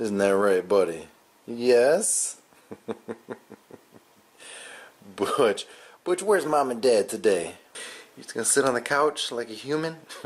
Isn't that right, buddy? Yes? Butch, Butch, where's mom and dad today? you just gonna sit on the couch like a human?